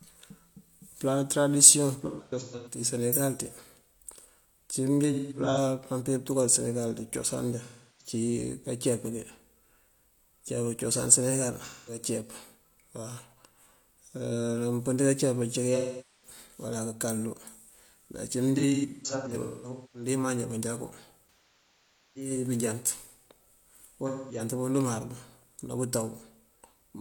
Pëla tëërandisiyoŋ, pëla coosan ţí senegal ţí. Uncí mëënjeej pëla paampee pëëntúnkárá ţí senegal ţí dí coosan njá káanceep din, ceep coosan senegal káanceep. mëëmpëëndi ceep ací ngëënyása uwala ngëënkalëdú. Uncí mëënjeej coosan injá manjakú, undimáan injá manjakú bëënjánt. bëënjant buundu máarëbun, ná mëëntaw ná bëënkob